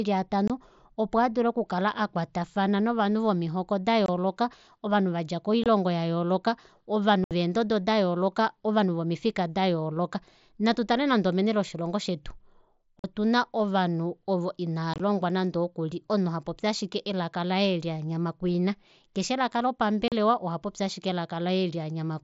eli atanho opo adule okukala akwatafana novanhu vomihoko dayooloka ovanhu vadja koilongo yayooloka ovanhu veendododo dayooloka ovanhu vomifika dayooloka natutale nande omeni loshilongo shetu otuna ovanhu ovo inaalongwa nande okuli omunhu hapopi ashike elaka laye olo anyama kwiina keshi elaka lopambelewa ohapopi ashike elaka laye olo anyama